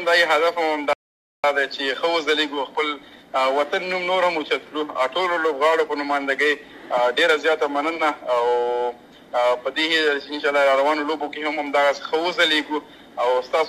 هم دای هدف هم دا دی چې خو زلګو خپل وطن نوم نور هم اوچت کړو ټول لوبغاړو په نمائندګۍ ډیره زیاته مننه او په دې ان شاء الله روانو لوبو کې هم همدغه خوځه لیکو او تاسو